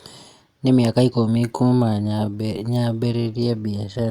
Nĩ mĩaka ikũmi kuuma ndabĩrĩirie biacara